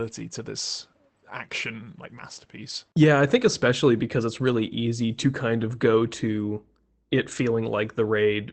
to this action like masterpiece. Yeah, I think especially because it's really easy to kind of go to it feeling like the raid